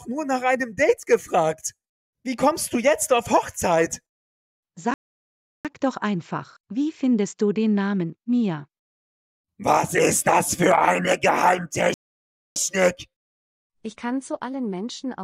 nur nach einem Date gefragt. Wie kommst du jetzt auf Hochzeit? Sag doch einfach, wie findest du den Namen, Mia? Was ist das für eine Geheimtechnik? Ich kann zu allen Menschen auf